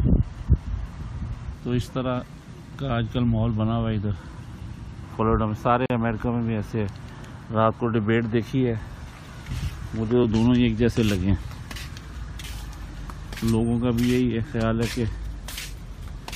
तो इस तरह का आजकल माहौल बना हुआ इधर फ्लोरिडा में सारे अमेरिका में भी ऐसे है रात को डिबेट देखी है मुझे तो दोनों ही एक जैसे लगे हैं लोगों का भी यही है ख्याल है कि